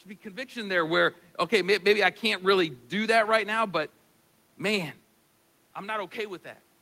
should be conviction there where, okay, maybe I can't really do that right now, but man, I'm not okay with that.